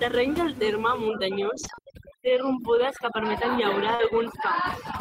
terreny del terme, muntanyós, té rompudes que permeten llaurar alguns camps.